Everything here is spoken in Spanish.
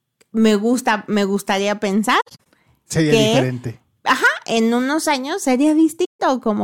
Me gusta, me gustaría pensar. Sería diferente. Ajá, en unos años sería distinto, como